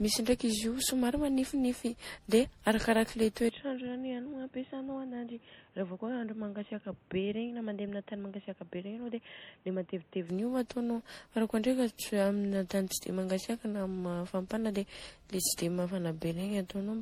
misy ndreka izy io somary manifinify dia arakaraka le toetrandro zany an ampiasainô ananjy. Ravô kôa ka andro mangatsiaka be regny na mandeha amina tany mangatsiaka be regny anô dia le matevitevina io atônô. Fa raha kôa ndrek tsy amin'ny tany tsy dia mangatsiaka na mafampana dia ilay tsy dia mafana be regny atônô